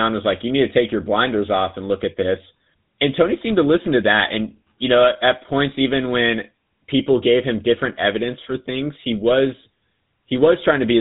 on was like, "You need to take your blinders off and look at this." And Tony seemed to listen to that, and you know, at, at points even when people gave him different evidence for things, he was he was trying to be